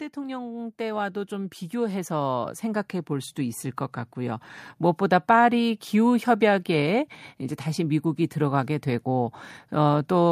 대통령 때와도 좀 비교해서 생각해 볼 수도 있을 것 같고요. 무엇보다 파리 기후 협약에 이제 다시 미국이 들어가게 되고 어또